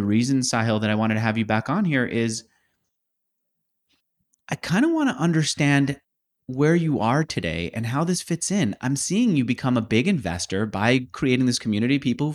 reason, Sahil, that I wanted to have you back on here is I kind of want to understand where you are today and how this fits in. I'm seeing you become a big investor by creating this community, people who